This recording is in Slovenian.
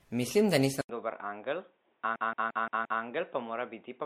Mislim, da nisem dober angel, angel pa mora biti popoln.